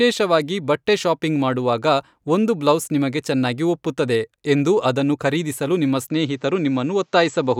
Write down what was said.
ವಿಶೇಷವಾಗಿ ಬಟ್ಟೆ ಶಾಪಿಂಗ್ ಮಾಡುವಾಗ, ಒಂದು ಬ್ಲೌಸ್ ನಿಮಗೆ ಚೆನ್ನಾಗಿ ಒಪ್ಪುತ್ತದೆ ಎಂದು ಅದನ್ನು ಖರೀದಿಸಲು ನಿಮ್ಮ ಸ್ನೇಹಿತರು ನಿಮ್ಮನ್ನು ಒತ್ತಾಯಿಸಬಹುದು.